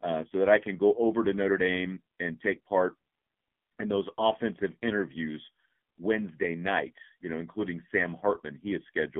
uh, so that I can go over to Notre Dame and take part in those offensive interviews Wednesday night, you know, including Sam Hartman. He is scheduled